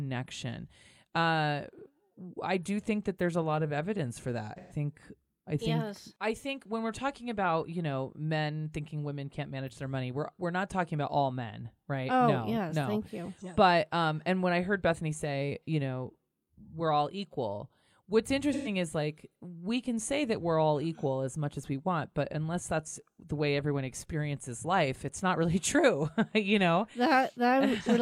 connection. Uh, I do think that there's a lot of evidence for that. think. I think yes. I think when we're talking about you know men thinking women can't manage their money, we're we're not talking about all men, right? Oh no, yes, no. thank you. But um, and when I heard Bethany say, you know, we're all equal, what's interesting is like we can say that we're all equal as much as we want but unless that's the way everyone experiences life it's not really true you know that that